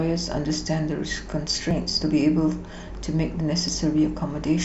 understand the constraints they will be able to make the necessary accommodation